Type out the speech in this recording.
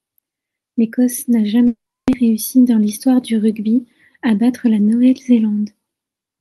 L'Écosse n'a jamais réussi dans l'histoire du rugby, à battre la Nouvelle-Zélande.